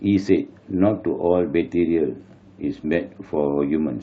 he said not to all bacteria is mad for humans